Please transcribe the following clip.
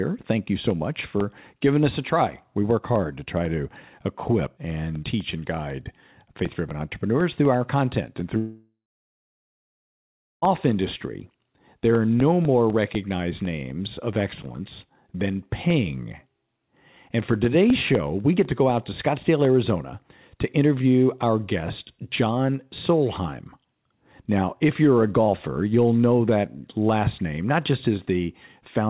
thank you so much for giving us a try. We work hard to try to equip and teach and guide faith driven entrepreneurs through our content and through golf industry, there are no more recognized names of excellence than Ping. And for today's show, we get to go out to Scottsdale, Arizona to interview our guest, John Solheim. Now, if you're a golfer, you'll know that last name, not just as the